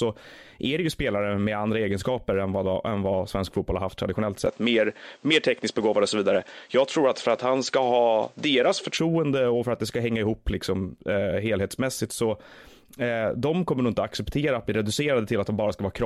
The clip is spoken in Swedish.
så är det ju spelare med andra egenskaper än vad, då, än vad svensk fotboll har haft traditionellt sett. Mer, mer tekniskt begåvade och så vidare. Jag tror att för att han ska ha deras förtroende och för att det ska hänga ihop liksom, eh, helhetsmässigt så Eh, de kommer nog inte acceptera att bli reducerade till att de bara ska vara